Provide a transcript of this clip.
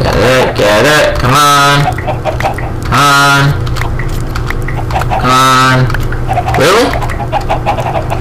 it, get it, come on. Come on. Come on. Really?